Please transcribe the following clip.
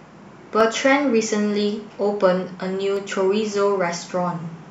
bertrand recently opened a new Chorizo restaurant